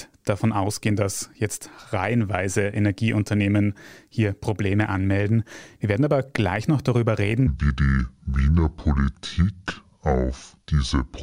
davon ausgehen, dass jetzt reihenweise Energieunternehmen hier Probleme anmelden. Wir werden aber gleich noch darüber reden, wie die Wiener Politik auf diese